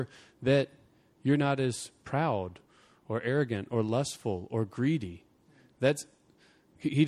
that you're not as proud or arrogant or lustful or greedy. That's he